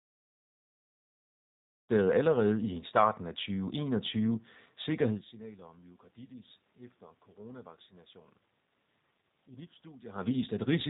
lægemiddelkontrolmyndigheder opdagede allerede i starten af 2021 sikkerhedssignaler om myokarditis efter coronavaccinationen. Et nyt studie har vist, at